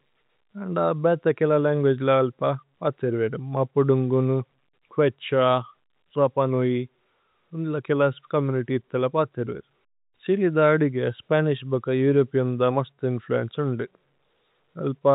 and ബേഥ കേല language ല അല്പ പതിര് വേരു മപുദുന്ഗുനു, ക്വേഛ, ത്രപനോഇ ഉന്ദില കേല ചോമ്മുനിത്യ് ഇഥേല പതിര് വേരു ഛിലേ ദ അദിഗേ സ്പനിശ് ബക ഏഉരോപേഅന്ദ മസ്തു ഇന്ഫ്ലുഏന്ചേ ഉന്ദു അല്പ